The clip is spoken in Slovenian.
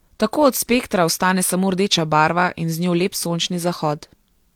Tako od spektra ostane samo rdeča barva in z njo lep sončni zahod.